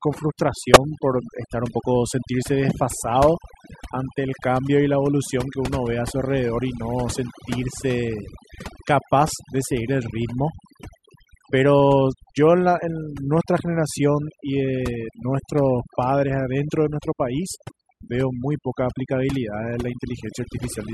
con frustración por estar un poco, sentirse desfasado ante el cambio y la evolución que uno ve a su alrededor y no sentirse capaz de seguir el ritmo. Pero yo en, la- en nuestra generación y eh, nuestros padres adentro de nuestro país veo muy poca aplicabilidad de la inteligencia artificial y